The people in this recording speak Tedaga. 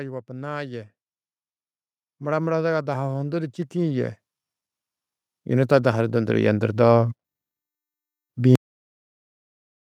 yugopunãá yê, mura mura zaga dahu hundu du čîkiĩ yê, yunu to dahu du dunduru yendurdoó bî-ĩ